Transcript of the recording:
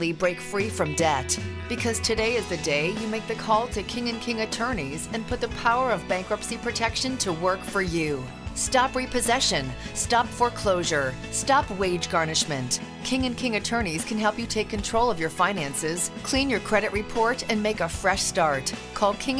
break free from debt. Because today is the day you make the call to King & King attorneys and put the power of bankruptcy protection to work for you. Stop repossession, stop foreclosure, stop wage garnishment. King & King attorneys can help you take control of your finances, clean your credit report, and make a fresh start. Call King